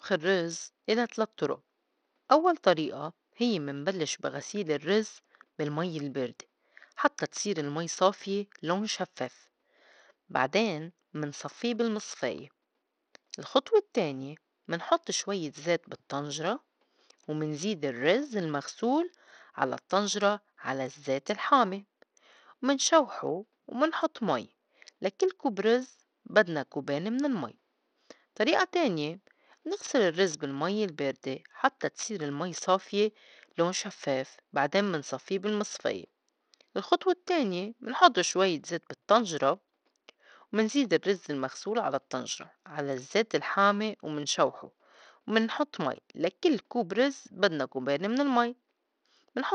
طبخ الرّز إلا تلات طُرُء، أوّل طريئة هي منبلّش بي غسيل الرّز بالمي الباردة حتّى تصير المي صافية لون شفّاف، بعدين منصفّيه بالمصفاية، الخطوى التّانية منحط شويّة زيت بالطّنْجرة ومنزيد الرّز المغسول على الطّنْجرة على الزّيت الحامي ومنشوحو ومنحُط مي لكِل كوب رِز بدنا كوبين من المي. طريئة تانية منغسِل الّز بالمي الباردة حتّى تصير المي صافية لون شفّاف بعدين منصفّي بالمصفاية، الخطوى التّانية منحُط شويّة زيت بالطّنْجرة ومنزيد الرّز المغسول على الطّنْجرة على الزّيت الحامي ومنشوّحو ومنحط مي لكل كوب رز بدنا كوبين من المي، منحط